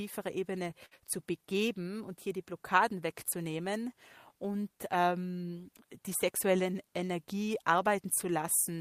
tiefere Ebene zu begeben und hier die Blockaden wegzunehmen und ähm, die sexuelle Energie arbeiten zu lassen